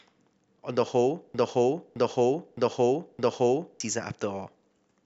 on the whole season at all